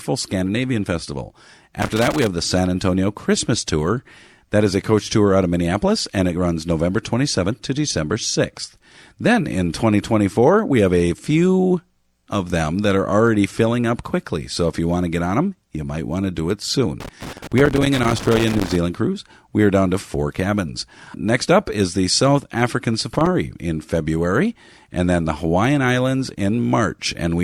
Scandinavian festival. After that, we have the San Antonio Christmas Tour. That is a coach tour out of Minneapolis, and it runs November 27th to December 6th. Then in 2024, we have a few of them that are already filling up quickly. So if you want to get on them, you might want to do it soon. We are doing an Australia New Zealand cruise. We are down to four cabins. Next up is the South African Safari in February, and then the Hawaiian Islands in March. And we